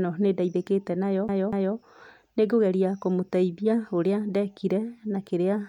ĩno nĩndeĩthekĩte nayo nĩngũgerĩa kũmũteĩthĩa ũrĩa ndekĩre na kĩrĩa